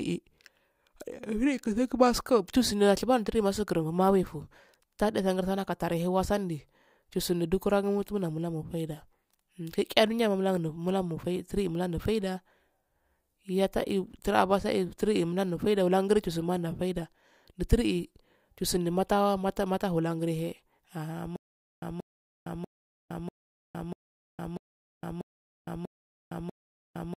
eeh wakun chin su ma ndri maso mawefoa fugan gusan gn gatarahe wasan ndu rii jisu ndu lukuran niyimo laino koye da midu che mulhamo suronyi muham fandi yataru aba so eh tra mul ghamo faila lan gisu mu haru fada nuturi eeh jisa nu mata mata ho nangri eh seh